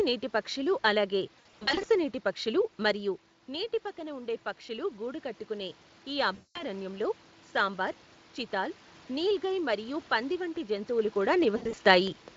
నీటి పక్షులు అలాగే వలస నీటి పక్షులు మరియు నీటి పక్కన ఉండే పక్షులు గూడు కట్టుకునే ఈ అభయారణ్యంలో సాంబార్, చితాల్, నీల్గై మరియు పంది వంటి జంతువులు కూడా నివసిస్తాయి.